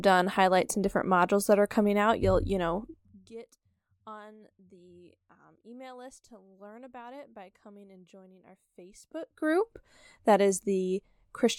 done highlights in different modules that are coming out. You'll, you know, get on the um, email list to learn about it by coming and joining our Facebook group. That is the Christian